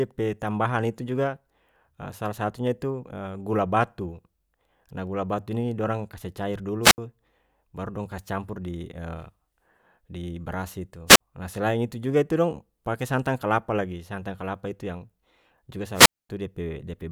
dia pe tambahan itu juga salah satunya itu gula batu nah gula batu ini dorang kase cair dulu baru dong kase campur di di bras itu nah selain itu juga itu dong pake santang kalapa lagi santang kalapa itu yang juga salah dia pe dia pe